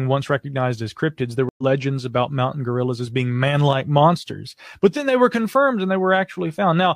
once recognized as cryptids, there were legends about mountain gorillas as being man like monsters. But then they were confirmed and they were actually found. Now,